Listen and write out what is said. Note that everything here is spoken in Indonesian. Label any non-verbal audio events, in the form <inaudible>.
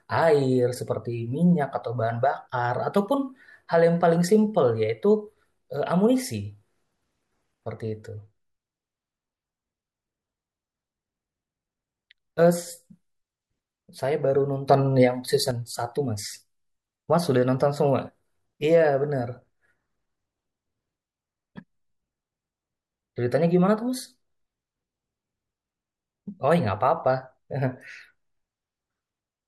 air, seperti minyak atau bahan bakar ataupun hal yang paling simpel yaitu eh, amunisi seperti itu. Eh, s- Saya baru nonton yang season satu, Mas. Mas sudah nonton semua? Iya, benar. Ceritanya gimana tuh, Mas? Oh, ya nggak apa-apa. <laughs>